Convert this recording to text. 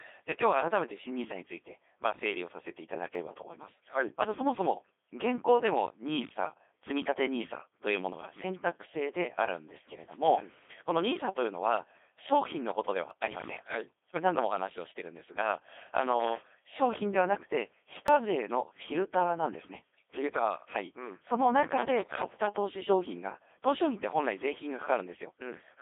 で今日は改めて新 NISA について、まあ、整理をさせていただければと思います。はい、まずそもそも現行でも NISA 積立 NISA というものが選択制であるんですけれども、うん、この NISA というのは商品のことではありません。はい、何度も話をしてるんですが、あの、商品ではなくて、非課税のフィルターなんですね。フィルター。はい、うん。その中で買った投資商品が、投資商品って本来税金がかかるんですよ。うん、